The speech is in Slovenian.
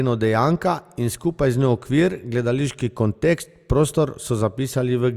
enodejanka in skupaj z njo okvir, gledališki kontekst, prostor, so zapisali v